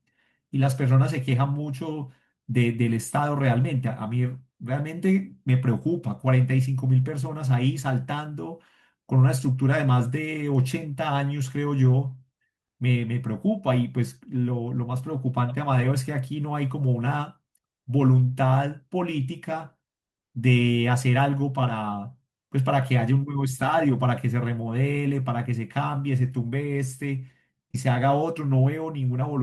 y las personas se quejan mucho de- del estado realmente. A a mí realmente me preocupa, 45 mil personas ahí saltando con una estructura de más de 80 años, creo yo, me, me preocupa. Y pues lo, lo más preocupante, Amadeo, es que aquí no hay como una voluntad política de hacer algo para, pues para que haya un nuevo estadio, para que se remodele, para que se cambie, se tumbe este y se haga otro. No veo ninguna